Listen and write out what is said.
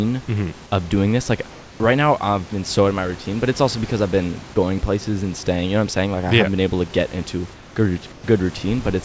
mm-hmm. of doing this, like right now I've been so in my routine, but it's also because I've been going places and staying. You know what I'm saying? Like I yeah. haven't been able to get into good good routine. But it's